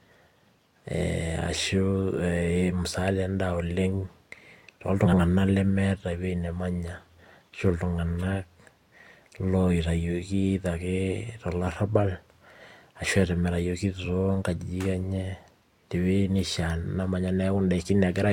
ashu musaada endaa oleng toltung'anak lemeeta ewueji nemanya, ashu iltung'anak loitayioki either ake tolarrabal, ashu etimirayioki tonkajijik enye tewei nishaa namanya, neeku daikin egirai